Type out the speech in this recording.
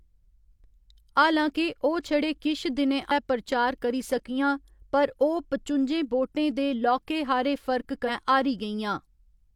हालां के ओह्‌‌ छड़े किश दिनें प्रचार करी सकियां, पर ओह्‌‌ पचुंजें वोटें दे लौह्‌‌‌के हारे फर्क कन्नै हारी गेइयां।